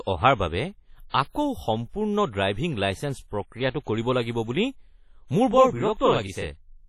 অহাৰ বাবে আকৌ সম্পূৰ্ণ ড্ৰাইভিং লাইচেঞ্চ প্ৰক্ৰিয়াটো কৰিব লাগিব বুলি মোৰ বৰ বিৰক্ত লাগিছে।